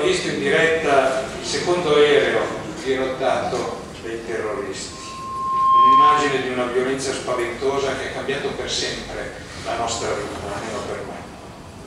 visto in diretta il secondo aereo dirottato dai terroristi un'immagine di una violenza spaventosa che ha cambiato per sempre la nostra vita, almeno per me.